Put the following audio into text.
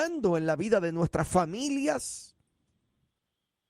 en la vida de nuestras familias?